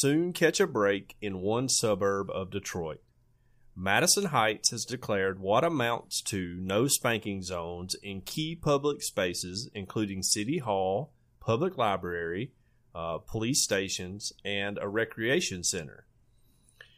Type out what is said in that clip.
soon catch a break in one suburb of Detroit. Madison Heights has declared what amounts to no spanking zones in key public spaces, including City Hall, public library, uh, police stations, and a recreation center.